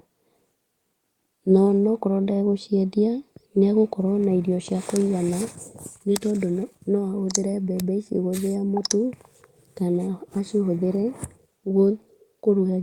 na ona akorwo ndagũciendia nĩ agũkorwo na irio ciakũigana, nĩ tondũ no ahũthĩre mbembe icio gũthĩa mũtu, kana acihũthĩre gũ kũruga